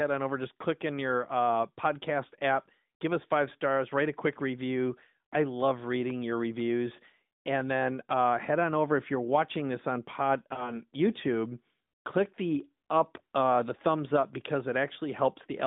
head on over, just click in your uh, podcast app, give us five stars, write a quick review. I love reading your reviews. And then uh, head on over if you're watching this on pod on YouTube, click the up uh, the thumbs up because it actually helps the